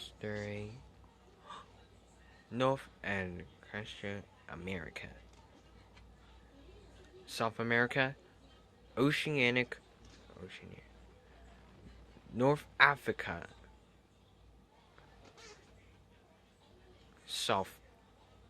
incarcerate North and Central America. South America. Oceania. Oceania. North Africa. South